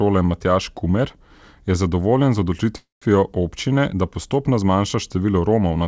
šole Matjaž Kumer je zadovoljen z odločitvijo občine, da postopno zmanjša število Romov na